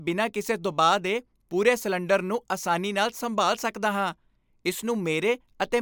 ਬਿਨਾਂ ਕਿਸੇ ਦਬਾਅ ਦੇ ਪੂਰੇ ਸਿਲੰਡਰ ਨੂੰ ਆਸਾਨੀ ਨਾਲ ਸੰਭਾਲ ਸਕਦਾ ਹਾਂ, ਇਸ ਨੂੰ ਮੇਰੇ ਅਤੇ